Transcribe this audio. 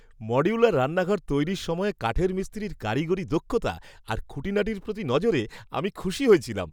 Modular রান্নাঘর তৈরির সময়ে কাঠের মিস্ত্রির কারিগরি দক্ষতা আর খুঁটিনাটির প্রতি নজরে আমি খুশি হয়েছিলাম।